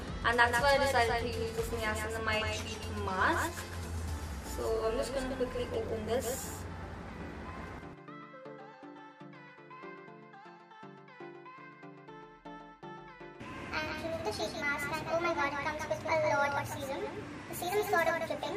and that's why I decided to use this niacinamide sheet mask. So I'm just going to quickly open this. And remove the sheet mask and oh my god it comes with a lot of serum. The serum is sort of